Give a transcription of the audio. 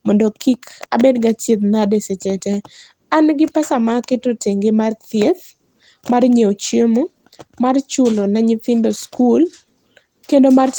mondo kik abed gi achiedh nade seche te. An gi pesa ma aketo tenge mar thieth, mar nyiewo chiemo, mar chulo ne nyithindo skul, kendo mar